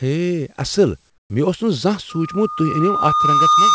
ہے، اصل ! مےٚ اوس نہٕ زانٛہہ سوٗنٛچمت تو٘ہہ انِو اتھ رنگس منٛز بائیک۔